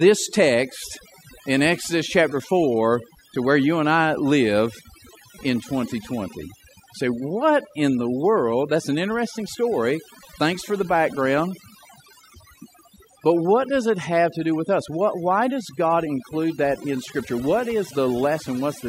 this text in Exodus chapter 4 to where you and I live in 2020. Say, so what in the world? That's an interesting story. Thanks for the background. But what does it have to do with us? What, why does God include that in Scripture? What is the lesson? What's the